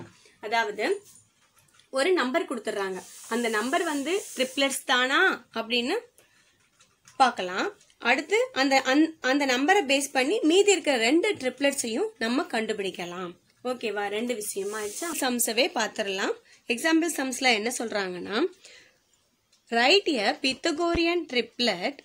அதாவது ஒரு நம்பர் கொடுத்துட்றாங்க அந்த நம்பர் வந்து triplets தானா அப்படின்னு பார்க்கலாம் அடுத்து அந்த அந் அந்த நம்பரை பேஸ் பண்ணி மீதி இருக்கிற ரெண்டு ட்ரிப்ளட்ஸையும் நம்ம கண்டுபிடிக்கலாம் ஓகேவா ரெண்டு விஷயமா ஆயிடுச்சு சம்ஸவே பார்த்துடலாம் எக்ஸாம்பிள் சம்ஸில் என்ன சொல்கிறாங்கன்னா ரைட் எ பித்தகோரியன் ட்ரிப்ளட்